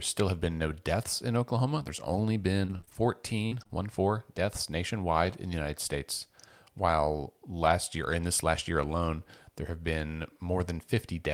still have been no deaths in Oklahoma. There's only been 14, one four deaths nationwide in the United States. While last year, in this last year alone, there have been more than 50